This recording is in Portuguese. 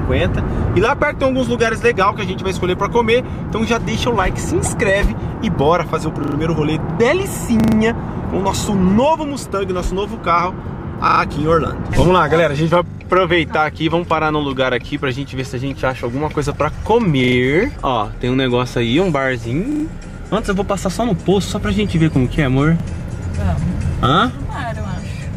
11h50, e lá perto tem alguns lugares legais que a gente vai escolher pra comer, então já deixa o like, se inscreve e bora fazer o primeiro rolê delicinha com o nosso novo Mustang, nosso novo carro, aqui em Orlando. Vamos lá, galera, a gente vai aproveitar aqui, vamos parar num lugar aqui pra gente ver se a gente acha alguma coisa pra comer. Ó, tem um negócio aí, um barzinho. Antes eu vou passar só no posto, só pra gente ver como que é, amor. Vamos. Hã? bar, eu acho.